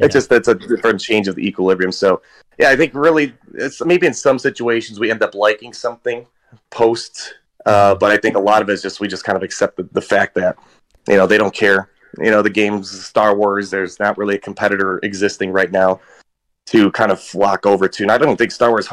just that's a different change of the equilibrium. So yeah, I think really it's maybe in some situations we end up liking something post uh, but I think a lot of it is just we just kind of accept the, the fact that you know they don't care. You know, the game's Star Wars. There's not really a competitor existing right now to kind of flock over to. And I don't think Star Wars